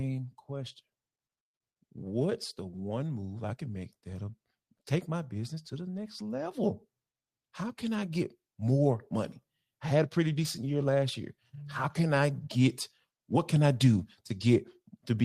same question What's the one move I can make that'll take my business to the next level? How can I get more money? I had a pretty decent year last year. Mm-hmm. How can I get what can I do to get to be